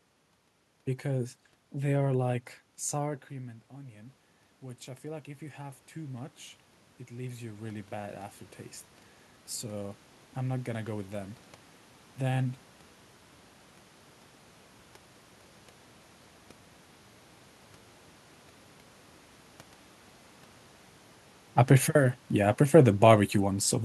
because they are like sour cream and onion, which I feel like if you have too much, it leaves you really bad aftertaste. So I'm not gonna go with them. Then I prefer, yeah, I prefer the barbecue ones over